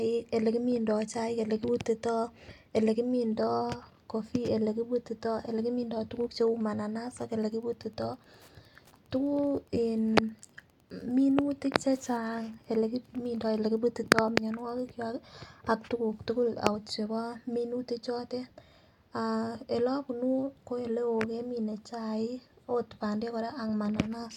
olekimindo chaik ole kiputito , ele kimimdo coffee ole kimindo tukuk cheu mananas ako ole kiputito . Tukuk in minutik chechang ole kimindo ole kiputito mionwokik kwak ak tukuk tukul ot chebo minutik chotet ah ole obunu ko oleo kemine kimene chaik ot pandek Koraa ak mananas.